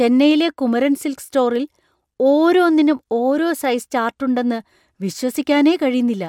ചെന്നൈയിലെ കുമരൻ സിൽക്സ് സ്റ്റോറിൽ ഓരോന്നിനും ഓരോ സൈസ് ചാർട്ട് ഉണ്ടെന്ന് വിശ്വസിക്കാനേ കഴിയുന്നില്ല.